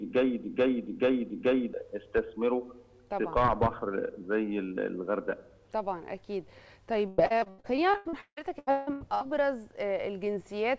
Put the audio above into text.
جيد آه، نستثمره في قاع بحر زي الغردقه طبعا اكيد طيب آه، خلينا نعرف من حضرتك يا فندم ابرز الجنسيات